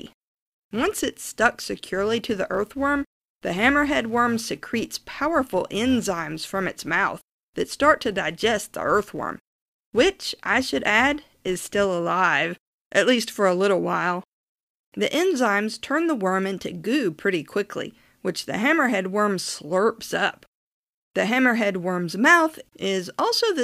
Once it's stuck securely to the earthworm, the hammerhead worm secretes powerful enzymes from its mouth that start to digest the earthworm, which, I should add, is still alive, at least for a little while. The enzymes turn the worm into goo pretty quickly, which the hammerhead worm slurps up. The hammerhead worm's mouth is also the